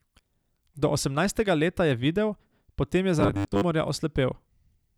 Do osemnajstega leta je videl, potem je zaradi tumorja oslepel.